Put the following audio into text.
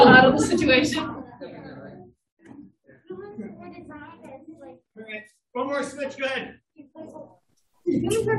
out of the situation. Okay, one more switch. Go ahead. I